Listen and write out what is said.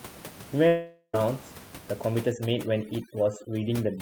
remember sounds the computers made when it was reading the disk